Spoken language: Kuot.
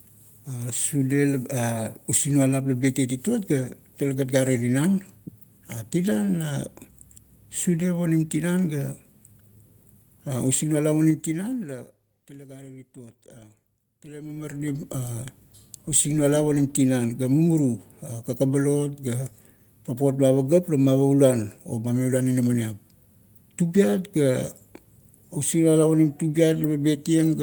Sude, using nualap la betieng tituot ga talegat gare tinan. Tinan la, sude onim tinan ga, usingnualap onim tinan la tale gare tituot. Tale mamaranim usingnualap onim tinan, ga mumuru. Kakabalot ga papot ma pagap la mavaluan, o mameuluan inamaniap. Tubiat ga, usingnualap onim tubiat laba betieng ga